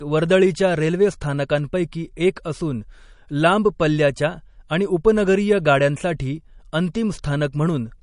वर्दळीच्या रेल्वे स्थानकांपैकी एक असून, लांब पल्ल्याच्या आणि उपनगरीय गाड्यांसाठी अंतिम स्थानक म्हणून